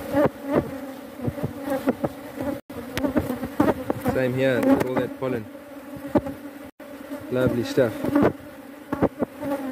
same here, look at all that pollen. Lovely stuff.